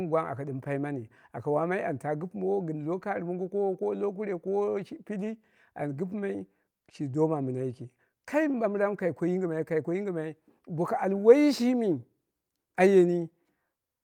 gwang a ɗɨm paimani, aka waamai an ta gɨpɨmowo gɨn lokarri mongo ko kure ko shi pilli ano gɨpɨmai shi doma mɨna yiki, kai mɨɓambɨram kai ko yingɨ, mai kai ko yingɨmai boka al woiyi shimi a yeni